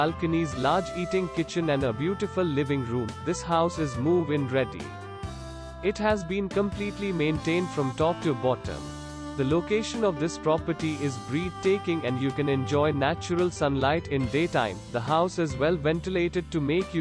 balconies, large eating kitchen and a beautiful living room, this house is move-in ready. It has been completely maintained from top to bottom. The location of this property is breathtaking and you can enjoy natural sunlight in daytime. The house is well ventilated to make you